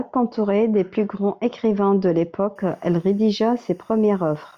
qu’entourée des plus grands écrivains de l’époque, elle rédigea ses premières œuvres.